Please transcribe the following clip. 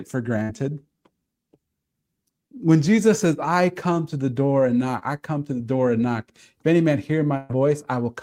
it for granted. When Jesus says, I come to the door and knock, I come to the door and knock. If any man hear my voice, I will